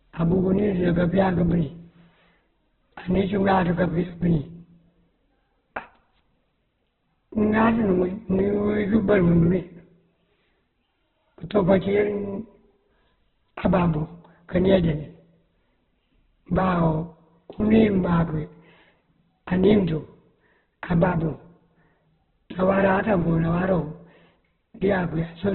Abuk níinţ naká pëyank bënim, aníincu ŋáaţ kapëyá bënim, á bí ŋáaţ wun kí këmbër bun këntopacir ababú kaneejani. Ndah unú uwí mank wí animënţu ababú nawaráţank nawaráwoo ndiyá soŋ